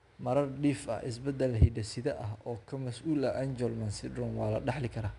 Marar dhif ah, isbeddel hidde-side ah oo ka mas'uul ah Angelman syndrome waa la dhaxli karaa.